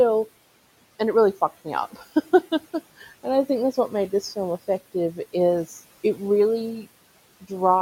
real? And it really fucked me up. and I think that's what made this film effective is it really